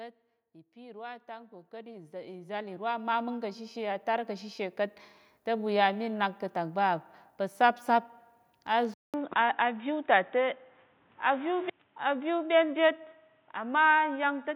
ipi ro atang koka̱t izal iro a maming kashishe atar kashishe ka̱t te ɓuya mi nang ka̱tak va pa̱ sapsap azul a aviu tate aviu ɓyenbet ama yangta̱te